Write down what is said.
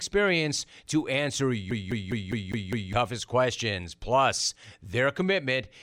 experience to answer your toughest questions. Plus, their commitment